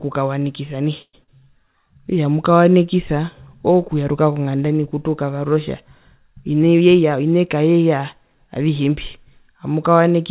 okukawanekisa nai okutja amukawanekisa ookuyaruka konganda okukauta okukavarura kutja ine vyeya ine kaiyeya avihe mbiamukawanekisa